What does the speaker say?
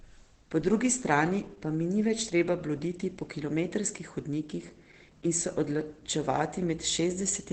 Po drugi strani pa mi ni več treba bloditi po kilometrskih hodnikih in se odločevati med šestdesetimi